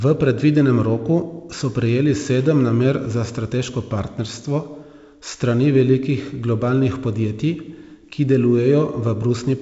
V predvidenem roku so prejeli sedem namer za strateško partnerstvo s strani velikih globalnih podjetij, ki delujejo v brusni